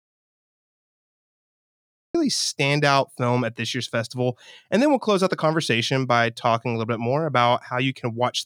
really standout film at this year's festival. And then we'll close out the conversation by talking a little bit more about how you can watch